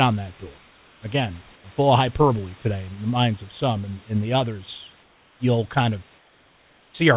on that door. Again, I'm full of hyperbole today in the minds of some, and in the others, you'll kind of see our